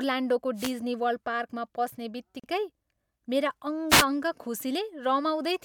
ओर्लान्डोको डिज्नीवर्ल्ड पार्कमा पस्नेबित्तिकै मेरा अङ्ग अङ्ग खुसीले रमाउँदै